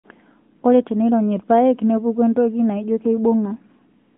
ore teneironyi irpaek neopuku entoki naijio keibunga.